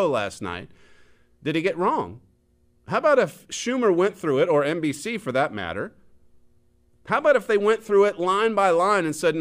last night did he get wrong? How about if Schumer went through it, or NBC for that matter? How about if they went through it line by line and said,